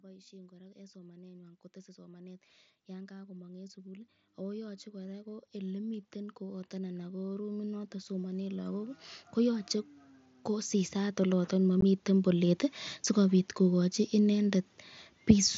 chenyokoboishen kora en somanenywan kotese somanet yoon kokomong en sukul ak koyoche kora ko elemiten koyoton anan ko rumit noton somonen lokok ko yoche ko sisaat oloton momiten bolet sikobiit kokochi inendet peace